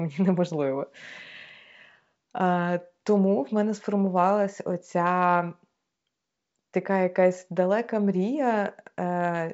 мені неможливо. Е, тому в мене сформувалася оця така якась далека мрія, е,